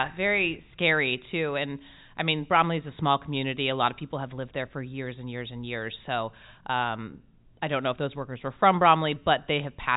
very scary too and i mean bromley is a small community a lot of people have lived there for years and years and years so um, i don't know if those workers were from bromley but they have passed